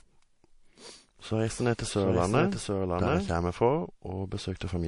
Så reiste jeg ned til Sørlandet, der jeg kjeme fra, og besøkte